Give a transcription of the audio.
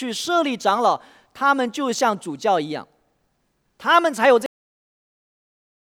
去设立长老，他们就像主教一样，他们才有这